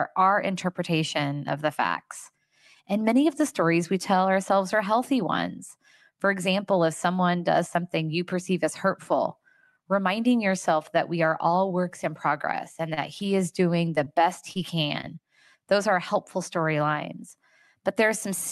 are our interpretation of the facts. And many of the stories we tell ourselves are healthy ones. For example, if someone does something you perceive as hurtful, reminding yourself that we are all works in progress and that he is doing the best he can. Those are helpful storylines. But there are some